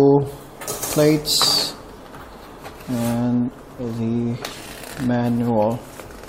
plates and the manual